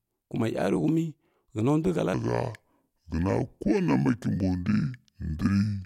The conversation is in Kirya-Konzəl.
kuma yəke utumi hena ndukəalahə həna konama kimbundui ndri